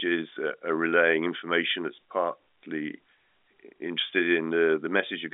images are relaying information that's partly interested in the, the message you're